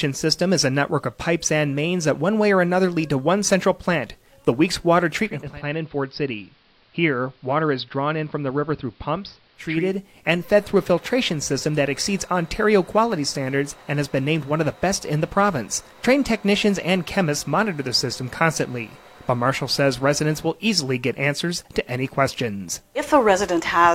system is a network of pipes and mains that one way or another lead to one central plant the Weeks water treatment plant in Ford City. Here, water is drawn in from the river through pumps, treated, and fed through a filtration system that exceeds Ontario quality standards and has been named one of the best in the province. Trained technicians and chemists monitor the system constantly. But Marshall says residents will easily get answers to any questions. If a resident has